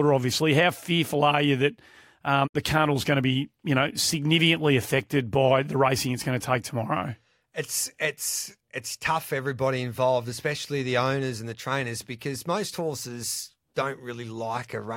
obviously. How fearful are you that um, the carnival's going to be, you know, significantly affected by the racing it's going to take tomorrow? It's it's it's tough for everybody involved, especially the owners and the trainers, because most horses don't really like a rain